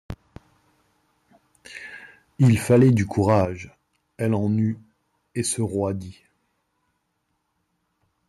Il fallait du courage ; elle en eut, et se roidit.